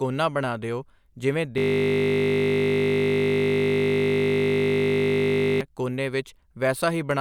ਕੋਨਾ ਬਣਾ ਦਿਉ, ਜਿਵੇਂ ਕੋਨੇ ਵਿੱਚ, ਵੈਸਾ ਹੀ ਬਣਾ